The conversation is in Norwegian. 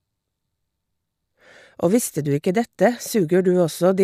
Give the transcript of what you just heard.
Og visste du ikke dette, suger du også,